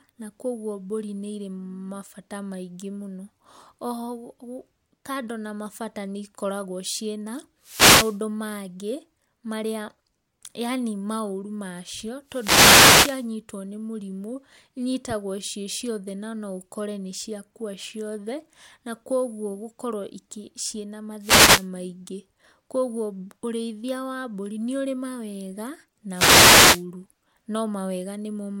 na koguo mbũri nĩ irĩ mabata maingĩ mũno. Oho kando na mabata nĩ ikoragwo ciĩna maũndũ mangĩ, marĩa, yani maũru macio tondũ rĩrĩa cianyitwo nĩ mũrimũ, cinyitagwo ciĩ ciothe no noũkore nĩ ciakua ciothe na koguo gũkorwo ciĩna mathĩna maingĩ. Koguo ũrĩithia wa mbũri nĩ ũrĩ na mawega na maũru no mawega nĩmo